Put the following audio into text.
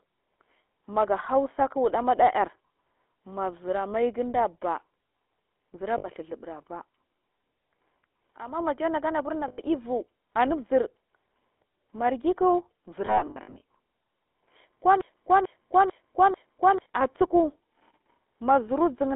mega hausak wuɗamaɗa ar mazira maigrade ba ziraba ɗhuzubu aba’a amamaja bur nega llu amuzir margikk zir hermai kwa atsuku maziruzumna.